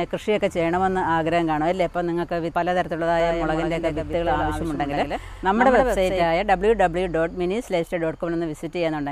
കൃഷിയൊക്കെ ചെയ്യണമെന്ന് ആഗ്രഹം കാണും അല്ലേ അപ്പം നിങ്ങൾക്ക് പലതരത്തിലുള്ളതായ മുളകിൻ്റെയൊക്കെ വിത്തുകൾ ആവശ്യമുണ്ടെങ്കിൽ നമ്മുടെ വെബ്സൈറ്റായ ഡബ്ല്യൂ ഡബ്ല്യൂ ഡോട്ട് മിനി സ്ലേസ്റ്റ് ഡോട്ട് കോമിൽ നിന്ന് വിസിറ്റ് ചെയ്യാൻ